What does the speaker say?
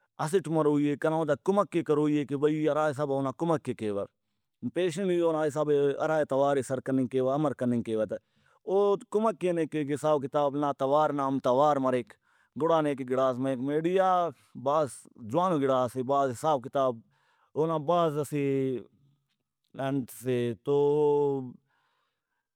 اسٹ مروئی اے کنے اوتا کُمکے کروئی اے کہ بھئی ای ہرا حسابا اونا کُمکے کیوک۔ پیشن ای اونا حسابے ہرا توارے سر کننگ کیوہ امر کننگ کیوہ تہ ۔اود کمکے نے کیک حساب نا توار نا ہم توار مریک گڑا نیکہ گڑاس مریک میڈیا بھاز جوانو گڑاسے بھاز حساب کتاب اونا بھاز اسہ انت سے تو